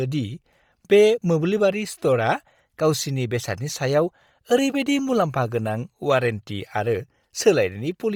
दि बे मोब्लिबारि स्ट'रआ गावसिनि बेसादनि सायाव ओरैबादि मुलाम्फा गोनां वारेन्टी आरो सोलायनायनि